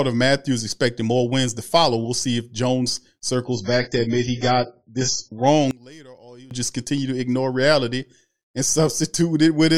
of Mathieu's expecting more wins to follow, we'll see if Jones circles back to admit he got this wrong later, or he'll just continue to ignore reality and substitute it with